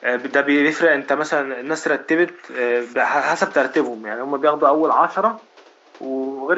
آه، ده بيفرق انت مثلا الناس رتبت آه، حسب ترتيبهم يعني هم بياخدوا اول عشرة وغير